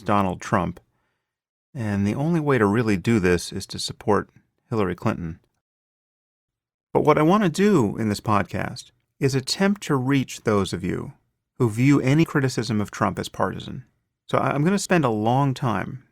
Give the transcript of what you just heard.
Donald Trump, and the only way to really do this is to support Hillary Clinton. But what I want to do in this podcast is attempt to reach those of you who view any criticism of Trump as partisan. So I'm going to spend a long time